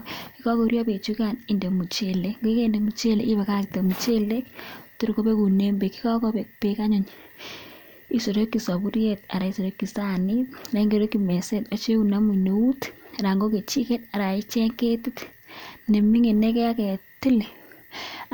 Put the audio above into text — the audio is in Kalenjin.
ak nekakorurio benyikan inde muchelek ibakate muchelek bakobek bek anyun isotoki saburiet ak sanit akisereki meset akbneut anan ko anan icheng ketit nemingin agetil